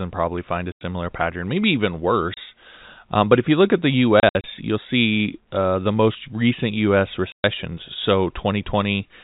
and probably find a similar pattern, maybe even worse, um, but if you look at the U.S., you'll see uh, the most recent U.S. recessions. So 2020,